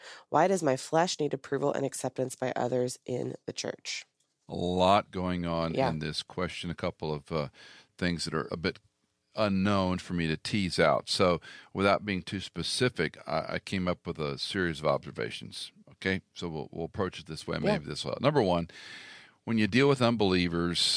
Why does my flesh need approval and acceptance by others in the church? A lot going on yeah. in this question, a couple of uh, things that are a bit unknown for me to tease out. So, without being too specific, I, I, came up with a series of observations. Okay, so we'll, we'll approach it this way. Maybe yeah. this way. Number one, when you deal with unbelievers,